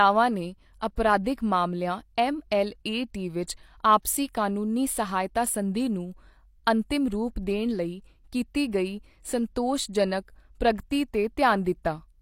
ਨੇਤਾਵਾਂ ਨੇ ਅਪਰਾਧਿਕ ਮਾਮਲਿਆਂ ਐੱਮਐੱਲਏਟੀ ਵਿੱਚ ਆਪਸੀ ਕਾਨੂੰਨੀ ਸਹਾਇਤਾ ਸੰਧੀ ਨੂੰ ਅੰਤਿਮ ਰੂਪ ਦੇਣ ਲਈ ਕੀਤੀ ਗਈ ਸੰਤੋਸ਼ਜਨਕ ਪ੍ਰਗਤੀ ਤੇ ਧਿਆਨ ਦਿੱਤਾ।